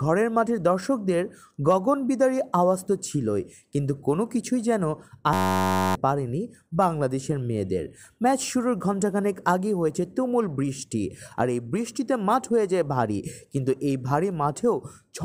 ঘরের মাঠের দর্শকদের গগন বিদারী আওয়াজ তো ছিলই কিন্তু কোনো কিছুই যেন পারেনি বাংলাদেশের মেয়েদের ম্যাচ শুরুর ঘণ্টাখানেক আগে হয়েছে তুমুল বৃষ্টি আর এই বৃষ্টিতে মাঠ হয়ে যায় ভারী কিন্তু এই ভারী মাঠেও